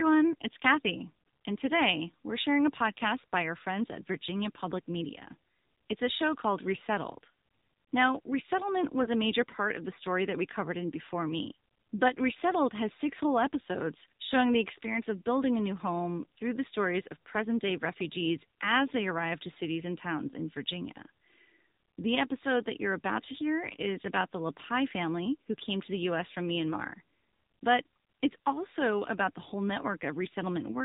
everyone, it's Kathy, and today we're sharing a podcast by our friends at Virginia Public Media. It's a show called Resettled. Now, resettlement was a major part of the story that we covered in Before Me, but Resettled has six whole episodes showing the experience of building a new home through the stories of present day refugees as they arrive to cities and towns in Virginia. The episode that you're about to hear is about the Lapai family who came to the US from Myanmar. But it's also about the whole network of resettlement